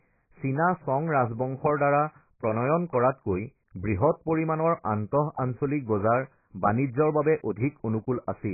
চীনা চং ৰাজবংশৰ দ্বাৰা প্ৰণয়ন কৰাতকৈ বৃহৎ পৰিমাণৰ, আন্তঃআঞ্চলিক বজাৰ বাণিজ্যৰ বাবে অধিক অনুকূল আছিল।